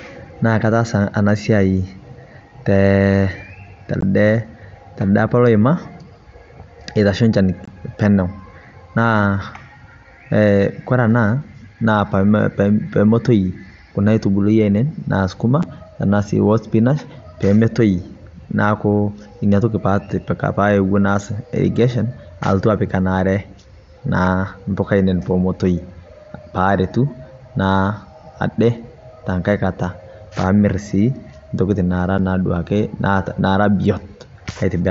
naa kataasa ena siai telde apa oima nitashe enchan penyo naa kore ena naa peemetoyu kuna aitubulu nijio sukuma ashu spinach neeku ina toki pee aewuo atipika [irrigation] alotu apik enare impuka ainei naa pee metoyu aretu naa ajo tenkai kata pee atum ntokitin naara naaa akeduo biot aitobiraki.